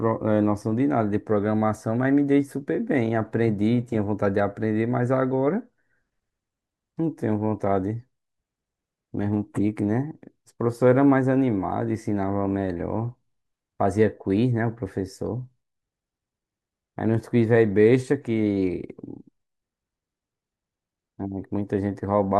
pro- eh, noção de nada de programação, mas me dei super bem. Aprendi, tinha vontade de aprender, mas agora não tenho vontade. Mesmo pique, né? Os professores eram mais animados, ensinavam melhor. Fazia quiz, né? O professor. Aí nos quiz velho besta, que eh, muita gente roubava